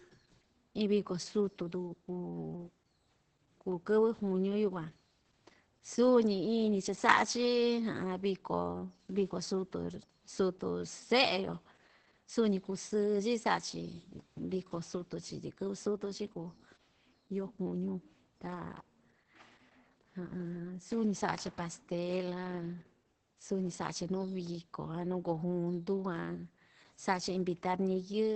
iin viko sutu tuku kuu kuu kɨvɨ juñiu yukuan suu‑ñi iin‑ñi cha saꞌa‑chi voko viko sutu rr sutu seꞌe‑yo suñi kusɨɨ‑chi saꞌa‑chi viko sutu‑chi tyi kɨvɨ sutu‑chi kuu yoo juñiu ta suñi saꞌa‑chi pastel suñi saꞌa‑chi nuu viko nuu kojundu van saꞌa‑chi invitar ñiyɨvɨ